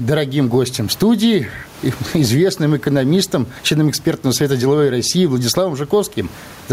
дорогим гостем студии, известным экономистом, членом экспертного совета деловой России Владиславом Жаковским.